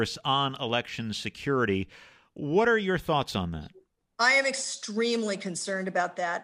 on election security. What are your thoughts on that? I am extremely concerned about that,